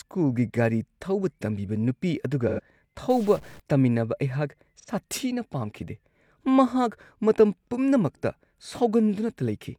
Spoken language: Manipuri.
ꯁ꯭ꯀꯨꯜꯒꯤ ꯒꯥꯔꯤ ꯊꯧꯕ ꯇꯝꯕꯤꯕ ꯅꯨꯄꯤ ꯑꯗꯨꯒ ꯊꯧꯕ ꯇꯝꯃꯤꯟꯅꯕ ꯑꯩꯍꯥꯛ ꯁꯥꯊꯤꯅ ꯄꯥꯝꯈꯤꯗꯦ ꯫ ꯃꯍꯥꯛ ꯃꯇꯝ ꯄꯨꯝꯅꯃꯛꯇ ꯁꯥꯎꯒꯟꯗꯨꯅꯇ ꯂꯩꯈꯤ ꯫